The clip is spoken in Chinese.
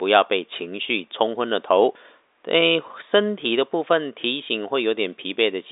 不要被情绪冲昏了头。对身体的部分提醒，会有点疲惫的迹